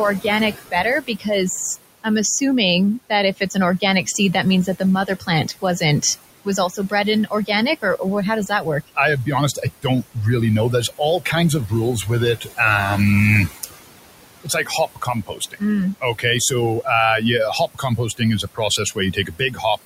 organic better because I'm assuming that if it's an organic seed, that means that the mother plant wasn't was also bred in organic or, or how does that work? I'll be honest, I don't really know. There's all kinds of rules with it. Um, it's like hop composting. Mm. Okay. So, uh, yeah, hop composting is a process where you take a big hopper